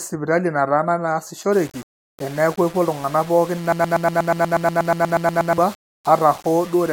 sipitali nataana neasishoreki teneeku epuo iltung'anak pooki ata hoo duo